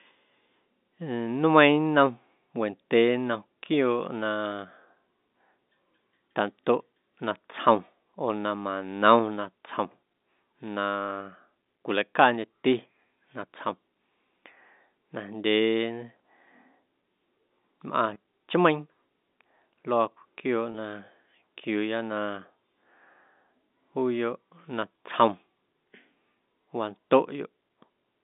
Nmeiiⁿ nnom wendyee nnom quiooꞌ na tandoꞌ natsjom oo na manom natsjom na cwilacaandyeti natsjom. Najndyee mꞌaaⁿ chmeiiⁿ luaa cwii quiooꞌ na nquiuuya na juuyoꞌ natsjom wandoꞌ,